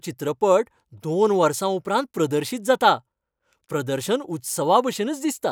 चित्रपट दोन वर्सां उपरांत प्रदर्शीत जाता, प्रदर्शन उत्सवाभशेनच दिसता.